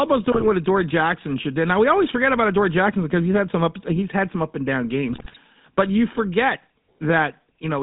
almost doing what Adoree' Jackson should do. Now we always forget about Adoree' Jackson because he's had some up he's had some up and down games, but you forget that you know